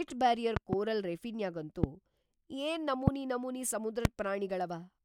barrier coral ರೀಫಿನ್ಯಾಗಂತೂ ಏನ್‌ ನಮೂನಿ ನಮೂನಿ ಸಮುದ್ರದ್ ಪ್ರಾಣಿಗಳವ